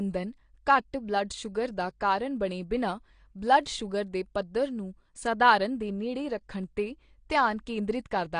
ਪ੍ਰਬੰਧਨ ਘੱਟ blood sugar ਦਾ ਕਾਰਨ ਬਣੇ ਬਿਨਾਂ, ਬਲੱਡ ਸ਼ੂਗਰ ਦੇ ਪੱਧਰ ਨੂੰ ਸਧਾਰਨ ਦੇ ਨੇੜੇ ਰੱਖਣ 'ਤੇ ਧਿਆਨ ਕੇਂਦ੍ਰਿਤ ਕਰਦਾ